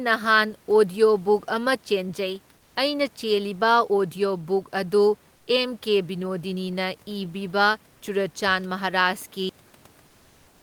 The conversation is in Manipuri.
ꯅꯍꯥꯟ ꯑꯣꯗ꯭ꯌꯣ ꯕꯨꯛ ꯑꯃ ꯆꯦꯟꯖꯩ, ꯑꯩꯅ ꯆꯦꯜꯂꯤꯕ ꯑꯣꯗ꯭ꯌꯣ ꯕꯨꯛ ꯑꯗꯨ ꯑꯦꯝ ꯀꯦ ꯕꯤꯅꯣꯗꯤꯅꯤꯅ ꯏꯕꯤꯕ ꯆꯨꯔꯆꯥꯟ ꯃꯍꯥꯔꯥꯁꯀꯤ